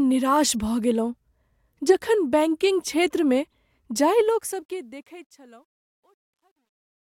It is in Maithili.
निराश भऽ गेलहुँ जखन बैंकिंग क्षेत्रमे जाहि लोकसभकेँ देखैत छलहुँ ओ ठग निकलल।